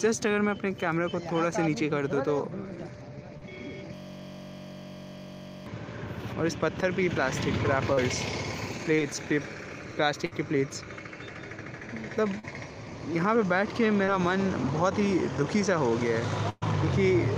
just अगर मैं अपने कैमरा को थोड़ा सा नीचे कर दूँ तो और इस पत्थर पे प्लास्टिक रैपर्स प्लेट्स पे प्लास्टिक की प्लेट्स मतलब यहाँ पे बैठ के मेरा मन बहुत ही दुखी सा हो गया है